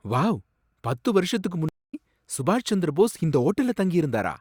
Wow! பத்து வருஷத்துக்கு சுபாஷ் சந்திர போஸ் இந்த ஹோட்டல்ல தங்கியிருந்தாரா?